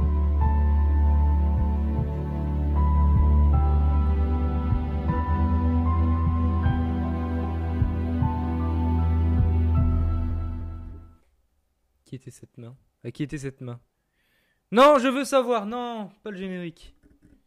cette main À qui était cette main Non, je veux savoir. Non, pas le générique.